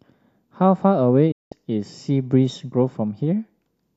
how far away is Sea Breeze Grove from here